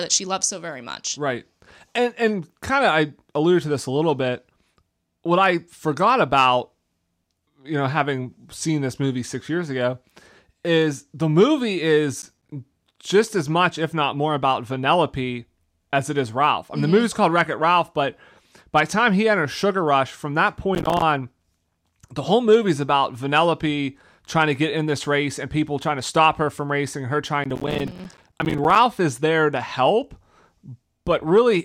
that she loved so very much. Right. And, and kind of, I alluded to this a little bit. What I forgot about, you know, having seen this movie six years ago, is the movie is just as much, if not more, about Vanellope as it is Ralph. I mean, mm-hmm. the movie's called Wreck It Ralph, but by the time he enters Sugar Rush, from that point on, the whole movie's about Vanellope trying to get in this race and people trying to stop her from racing, her trying to win. Mm-hmm. I mean, Ralph is there to help, but really,